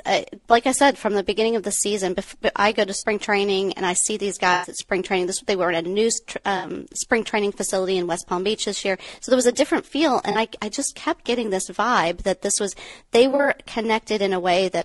uh, like I said from the beginning of the season, bef- I go to spring training and I see these guys at spring training. This they were at a new tr- um, spring training facility in West Palm Beach this year, so there was a different feel, and I I just kept getting this vibe that this was they were connected in a way that